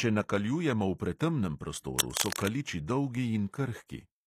Če nakaljujemo v pretemnem prostoru, so kaliči dolgi in krhki.